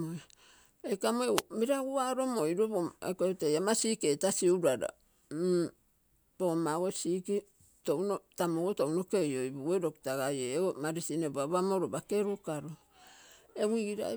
eiko amo egu meraguaro moiruro te eko tet ama sick etasi urara. logomma ogo sick touno, tamu ogo touno. ke oioipuguoi doctor gaiugo marasin opaopa mo lopa kerukaro. egu igirai